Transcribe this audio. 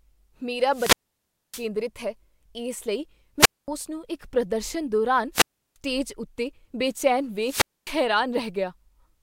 ਮੇਰਾ ਕੇਂਦਰਿਤ ਹੈ, ਇਸ ਲਈ ਉਸ ਨੂੰ ਇੱਕ ਪ੍ਰਦਰਸ਼ਨ ਦੌਰਾਨ ਸਟੇਜ ਉੱਤੇ ਬੇਚੈਨ ਹੈਰਾਨ ਰਹਿ ਗਿਆ।